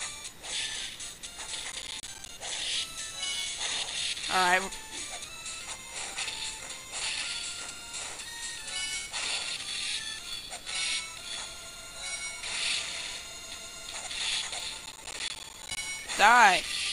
Alright. Die.